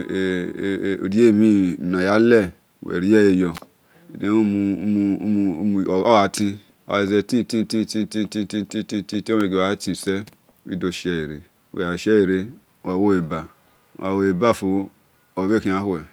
yo odo-ghia tin tin uwi doghiere uwioleba uwagha-leba fo obhekhiatehua.